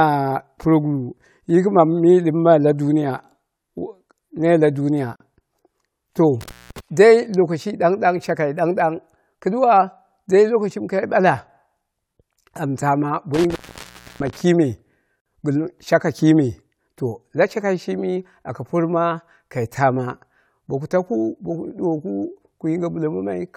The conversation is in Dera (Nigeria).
puroguru yiki ma mi ɗɨm ma la duniya nene la duniya dai lokoshi ɗang ɗang shakai ɗang ɗang kɨduwa dai lokoshim kai ɓala am taama bo kime, gɨn shaka kimu to la shakai shimi, aka porma, kai taami boku taku ku ɗuwoku, boku yinge ɓullo mammai